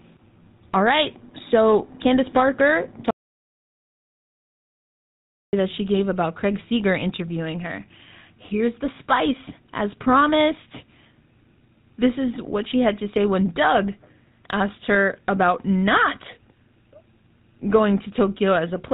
All right, so Candace Parker that she gave about Craig Sager interviewing her. Here's the spice, as promised. This is what she had to say when Doug asked her about not going to Tokyo as a